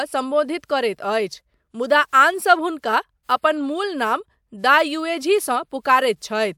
सम्बोधित करैत अछि, मुदा आनसब हुनका अपन मूल नाम दा युएझीसँ पुकारैत छथि ।